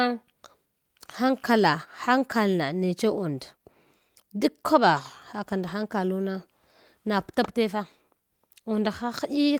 hankala hankalna neche und ak kwaɓagh haka nda hankalina na pla ple fa undaha hɗqike